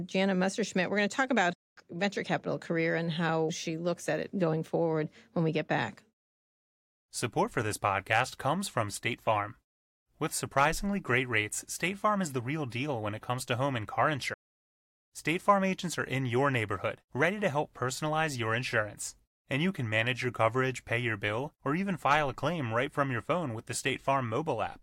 Jana Messerschmidt, we're going to talk about venture capital career and how she looks at it going forward when we get back. Support for this podcast comes from State Farm. With surprisingly great rates, State Farm is the real deal when it comes to home and car insurance. State Farm agents are in your neighborhood, ready to help personalize your insurance. And you can manage your coverage, pay your bill, or even file a claim right from your phone with the State Farm mobile app.